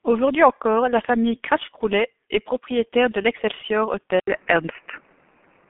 Aujourd´hui encore, la famille Kracht-Roulet est propriétaire de l´Excelsior Hotel Ernst.